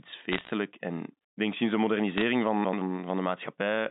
iets feestelijk. En ik denk sinds de modernisering van, van, van de maatschappij